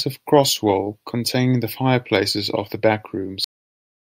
cross-wall, containing the fireplaces of the back rooms.